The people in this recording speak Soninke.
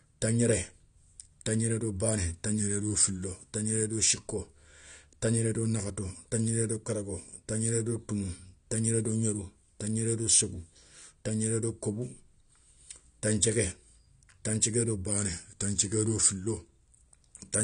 Tagnéré, tagnéré do bané, tagnéré do filo, tagnéré do siko, tagnéré do nakhato, tagnéré do kargo, tagnéré do toumou, tagnéré do gnérou, tagnéré do ségou, tagnéré do kobou. Tanthiégué, tanthiégué do bané, tanthiégué do filo,